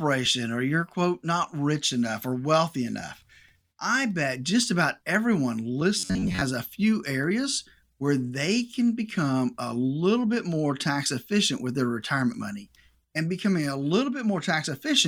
corporation or you're, quote, not rich enough or wealthy enough. I bet just about everyone listening has a few areas where they can become a little bit more tax efficient with their retirement money. And becoming a little bit more tax efficient